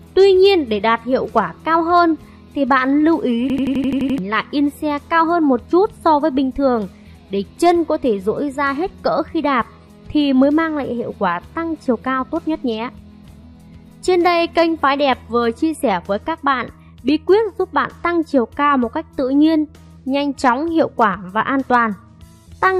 Tuy nhiên, để đạt hiệu quả cao hơn, thì bạn lưu ý chỉnh lại in xe cao hơn một chút so với bình thường để chân có thể duỗi ra hết cỡ khi đạp thì mới mang lại hiệu quả tăng chiều cao tốt nhất nhé. Trên đây kênh Phái Đẹp vừa chia sẻ với các bạn bí quyết giúp bạn tăng chiều cao một cách tự nhiên, nhanh chóng, hiệu quả và an toàn. Tăng